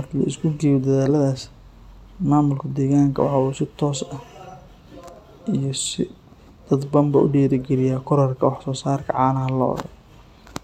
Marka la isku geeyo dadaalladaas, maamulka deegaanka waxa uu si toos ah iyo si dadbanba u dhiirrigeliyaa kororka wax soo saarka caanaha lo’da,